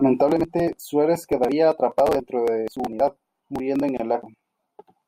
Lamentablemente, Suárez quedaría atrapado dentro de su unidad, muriendo en el acto.